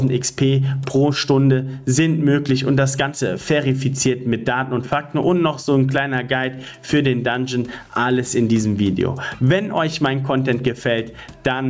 XP pro Stunde sind möglich und das Ganze verifiziert mit Daten und Fakten und noch so ein kleiner Guide für den Dungeon. Alles in diesem Video. Wenn euch mein Content gefällt, dann